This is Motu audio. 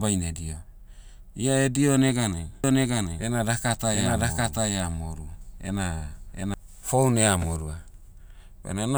baine diho. Ia diho neganai, ena daka ta ia moru, ena, foun eha morua. Bena ena